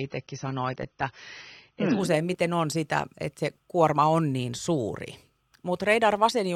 itsekin sanoit, että, että hmm. useimmiten on sitä, että se kuorma on niin suuri. Mutta Reidar Vasenius